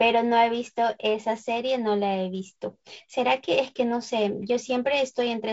pero no he visto esa serie, no la he visto. ¿Será que es que no sé? Yo siempre estoy entre